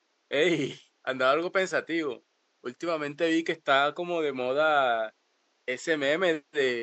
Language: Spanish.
Ey, andaba algo pensativo. Últimamente vi que está como de moda ese meme de